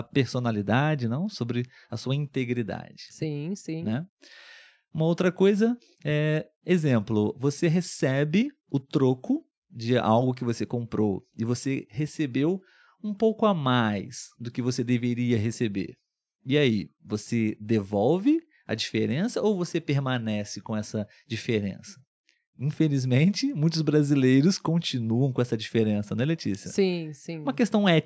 personalidade, não? Sobre a sua integridade. Sim, sim. Né? Uma outra coisa é, exemplo, você recebe o troco de algo que você comprou e você recebeu um pouco a mais do que você deveria receber. E aí, você devolve a diferença ou você permanece com essa diferença? infelizmente, muitos brasileiros continuam com essa diferença, né, Letícia? Sim, sim. Uma questão